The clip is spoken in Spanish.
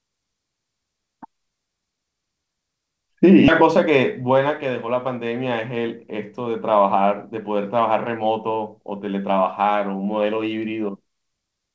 Sí, otra cosa que buena que dejó la pandemia es el esto de trabajar, de poder trabajar remoto o teletrabajar o un modelo híbrido,